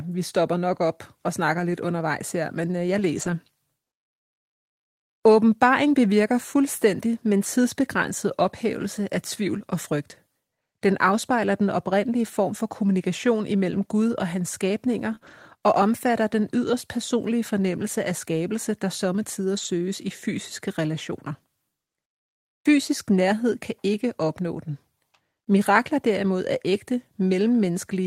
vi stopper nok op og snakker lidt undervejs her, men øh, jeg læser. Åbenbaring bevirker fuldstændig, men tidsbegrænset ophævelse af tvivl og frygt. Den afspejler den oprindelige form for kommunikation imellem Gud og hans skabninger, og omfatter den yderst personlige fornemmelse af skabelse, der sommetider søges i fysiske relationer. Fysisk nærhed kan ikke opnå den. Mirakler derimod er ægte, mellemmenneskelige